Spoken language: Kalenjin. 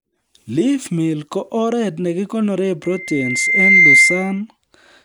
Leaf meal ko oret nekikonoree proteins eng Lucerne, Calliandra, vetch